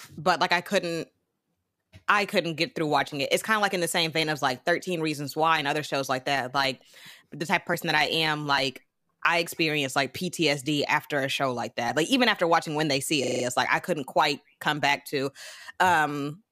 but like I couldn't I couldn't get through watching it. It's kind of like in the same vein as like 13 Reasons Why and other shows like that. Like the type of person that I am, like I experienced like PTSD after a show like that. Like even after watching When They See Us, like I couldn't quite come back to um